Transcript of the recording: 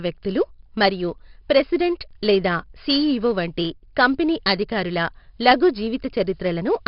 వ్యక్తులు మరియు ప్రెసిడెంట్ లేదా సిఇఒ వంటి కంపెనీ అధికారుల లఘు జీవితచరిత్రలను